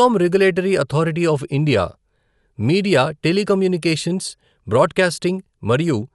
regulatory authority of India media, telecommunications, broadcasting మరియు